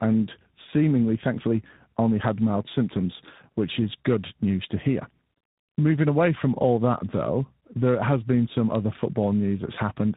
and seemingly, thankfully, only had mild symptoms, which is good news to hear. Moving away from all that, though, there has been some other football news that's happened,